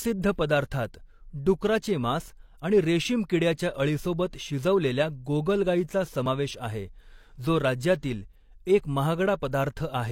प्रसिद्ध पदार्थांत डुकराचे मांस आणि रेस्कीमकिड्याच्या अळीसोबत शिजवलेल्या गोगलगाईचा समावेश आहे, जो राज्यातील एक महागडा पदार्थ आहे.